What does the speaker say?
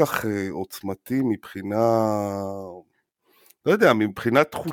כך אה, עוצמתי מבחינה, לא יודע, מבחינת